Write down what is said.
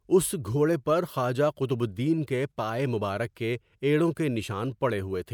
اس گھوڑے پر خواجہ قطب الدین کے پائے مبارک کے ایڑوں کے نشان پڑے ہوۓ